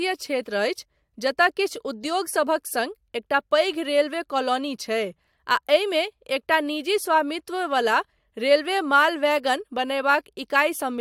क्षेत्र अछि जतय किछु उद्योगसभक सङ्ग एकटा पैघ रेलवे कॉलोनी छै आ एहिमे एकटा निजी स्वामित्व वला रेलवे माल वैगन बनयबाक इकाइ